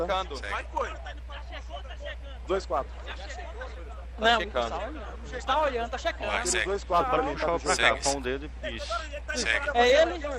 quatro, tá? checando. Segue. Vai, foi. Dois quatro. Tá não, checando. Tá olhando, está olhando, tá checando. Vai, segue. Os dois quatro pra mim, tá? Pra cá, pão dele, bicho. Segue. É ele?